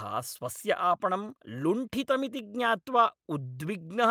स्वस्य आपणं लुण्ठितमिति ज्ञात्वा उद्विग्नः